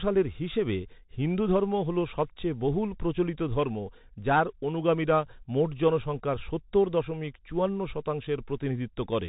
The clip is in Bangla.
সালের হিসাবে, হিন্দুধর্ম হল সবচেয়ে বহুল প্রচলিত ধর্ম, যার অনুগামীরা মোট জনসংখ্যার সত্তর দশমিক চুয়ান্ন শতাংশের প্রতিনিধিত্ব করে।